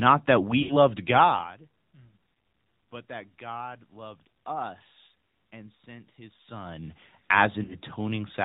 Not that we loved God, mm. but that God loved us and sent his Son as an atoning